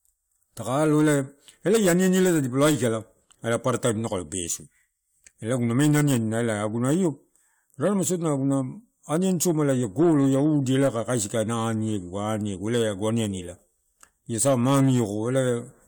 taka alo ela, ela la aniani tadi polo aikala ela, inau kai besu. Ela aguna main anianimala, raremai sodina aguna io golo ia udi, ela ka kaisi ka ani egu aniegu, ela agu aniani ia sa mamioko ela,